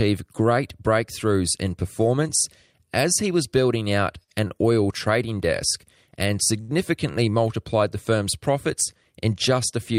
achieve great breakthroughs in performance as he was building out an oil trading desk and significantly multiplied the firm's profits in just a few